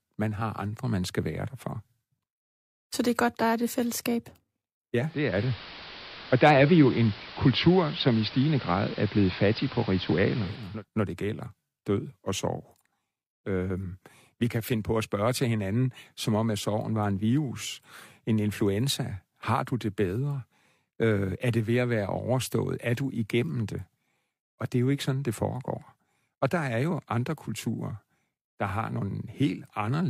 Man har andre, man skal være der for. Så det er godt, der er det fællesskab? Ja, det er det. Og der er vi jo en kultur, som i stigende grad er blevet fattig på ritualer, når det gælder død og sorg. Øhm, vi kan finde på at spørge til hinanden, som om at sorgen var en virus, en influenza. Har du det bedre? Øh, er det ved at være overstået? Er du igennem det? Og det er jo ikke sådan, det foregår. Og der er jo andre kulturer, der har nogle helt